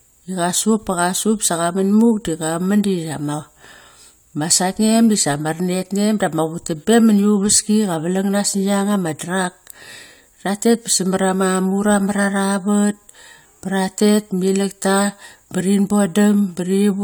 i qa sup ba qa sup sa qamar muk di qa man di ama sak ngem disa ma ranet nem dap ma qutabem mani uvaski qa valang nas ni yanga ma darak. Ratet ba samar ama uramat ara vat ba ratet ma ilakta barin bodam bari